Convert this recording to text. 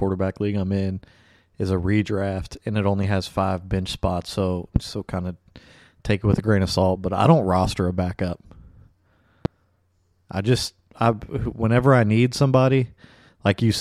quarterback league I'm in is a redraft, and it only has five bench spots. So so kind of take it with a grain of salt. But I don't roster a backup. I just I whenever I need somebody, like you